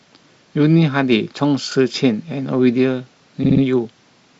Yuni Hadi Chong Tze Chien and Ovidia Yu